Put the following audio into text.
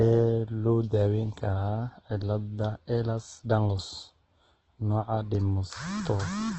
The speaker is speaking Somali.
loo daweyn karaa cilada Ehlers Danlos , nooca dermatosparaxiska?